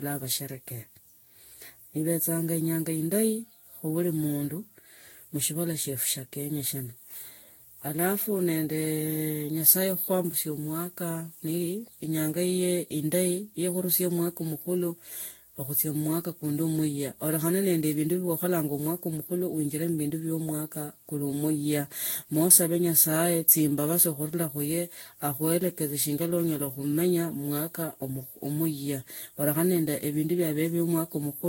banyaka basherekea shiefwe shyo kenya shino alafu nende nyasaye khukhumbusia mwaka neli inyanga yiye indayi yekhurusia omwaka mukhula okhuchia khumwaka khundi umuiya olekhane nende bindu obukalanga mwaka omathulundu uinjire khubindu omwaka kuli omwiya no sabe nyasaye akhwe chibambasj khunila khuye akhumwelekeza shinga enyala khumenya khumwaka omwira olekhane nende ebindu bia omwaka omukhulu